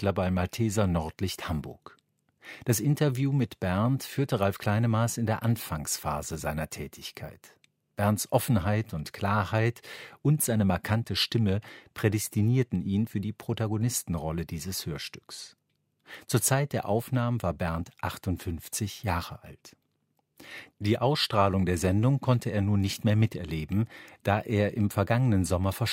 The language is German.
bei Malteser Nordlicht Hamburg. Das Interview mit Bernd führte Ralf Kleinemaß in der Anfangsphase seiner Tätigkeit. Bernds Offenheit und Klarheit und seine markante Stimme prädestinierten ihn für die Protagonistenrolle dieses Hörstücks. Zur Zeit der Aufnahmen war Bernd 58 Jahre alt. Die Ausstrahlung der Sendung konnte er nun nicht mehr miterleben, da er im vergangenen Sommer